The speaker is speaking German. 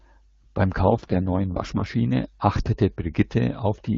Beim Kauf der neuen Waschmaschine achtete Brigitte auf die